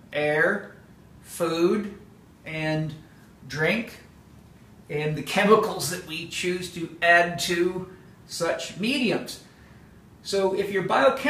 air, food, and drink, and the chemicals that we choose to add to such mediums. So if your biochemistry